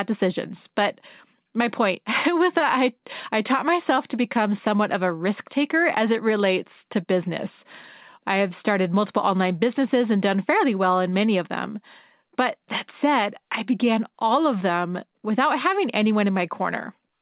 decisions, but my point was that I, I taught myself to become somewhat of a risk taker as it relates to business. I have started multiple online businesses and done fairly well in many of them. But that said, I began all of them without having anyone in my corner.